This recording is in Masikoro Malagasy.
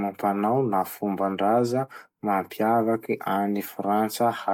amam-panao na fomban-draza mampiavaky any Frantsa